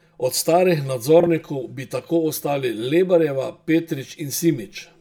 Od starih nadzornikov bi tako ostali Lebarjeva, Petrič in Simič.